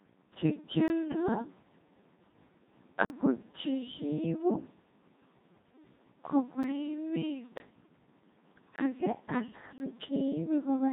chekioldo akot chekiibu kobwa emet akee anan keibe kobaa